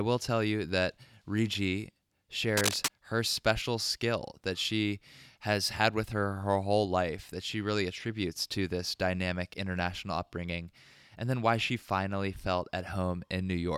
will tell you that Regi shares her special skill that she has had with her her whole life that she really attributes to this dynamic international upbringing, and then why she finally felt at home in New